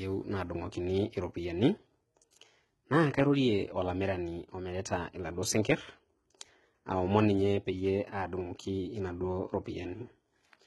naadung`okini irropiyiani. Naa kairorie olamirani omirita laaduo sinkirr aomon ninye pee aadung`oki inaduo ropiyiani.